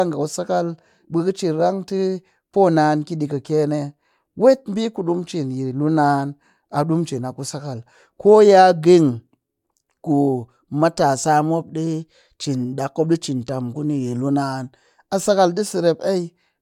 nga ku sakal ɓe kɨ cinran tɨ poonaan ki ɗikɨ kyen'ee. Wet ɓii ku ɗimu cin yi lunaan ɓe ɗi mu cin a ku sakal, koya nging ku matasa mop ɗi cin ɗak mop ɗi cin tam kuni yi lunaan a sakal ɗi serep'ee